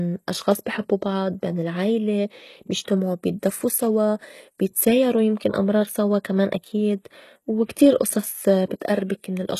أشخاص بي حبّو بعض، بين العيلة بيجتمعو، بيدفّو سوا، بيتسايرو يمكن أمرار سوا كمان أكيد وكتير أصص بتئربِك من